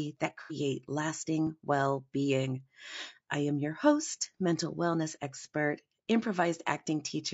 that create lasting well being. I am your host, mental wellness expert, improvised acting teacher,